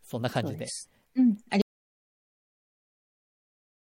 そんな感じで、うん、ありと